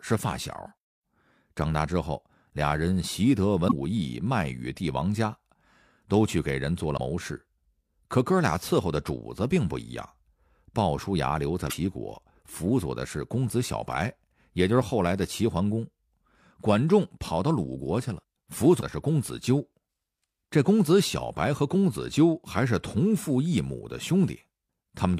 是发小。长大之后，俩人习得文武艺，卖与帝王家，都去给人做了谋士。可哥俩伺候的主子并不一样。鲍叔牙留在齐国，辅佐的是公子小白，也就是后来的齐桓公。管仲跑到鲁国去了，辅佐的是公子纠。这公子小白和公子纠还是同父异母的兄弟。他们